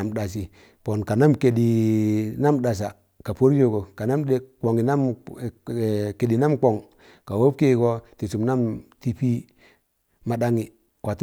nam ɗasị, po ka nam kẹɗị anam ɗasẹ ka pọd yọgọ ka nam kọnyị nam kẹɗị nam kọn ka wọb kịịgọ tị sụm nam tị pị mọ ɗanyị watu